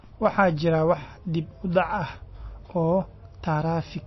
waxaa jira wax dib u dhac ah oo taraafikada